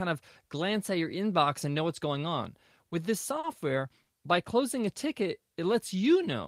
of glance at your inbox and know what's going on. With this software, by closing a ticket, it lets you know.